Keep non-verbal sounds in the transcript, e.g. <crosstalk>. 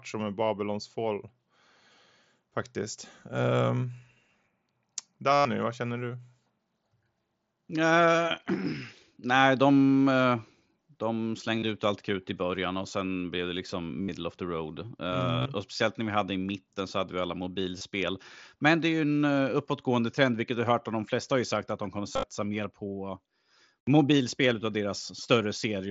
som med Babylons fall. Faktiskt. Um, Danny, vad känner du? Uh, <clears throat> nej, de, eh, de slängde ut allt krut i början och sen blev det liksom middle of the road. Uh, Och speciellt när vi hade i mitten så hade vi alla mobilspel. Men det är ju en uppåtgående trend, vilket du hört och de flesta har ju sagt att de kommer satsa mer på mobilspel av deras större serier